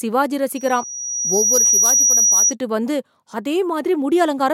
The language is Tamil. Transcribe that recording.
சிவாஜி ரசிகராம். ஒவ்வொரு சிவாஜி படம் பாத்துட்டு வந்து அதே மாதிரி முடி அலங்காரம்